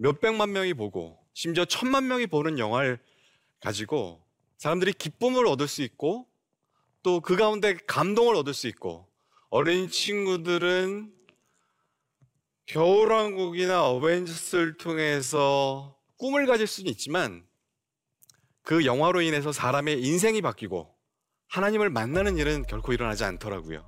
몇백만 명이 보고 심지어 천만 명이 보는 영화를 가지고 사람들이 기쁨을 얻을 수 있고 또 그 가운데 감동을 얻을 수 있고 어린 친구들은 겨울왕국이나 어벤져스를 통해서 꿈을 가질 수는 있지만 그 영화로 인해서 사람의 인생이 바뀌고 하나님을 만나는 일은 결코 일어나지 않더라고요.